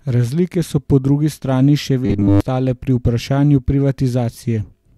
Razlike so po drugi strani še vedno ostale pri vprašanju privatizacije.